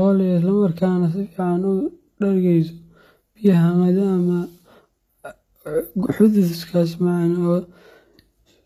leh, isla markaana si fiican u dhergeyso biyaha, maadaama baradhada macaan ay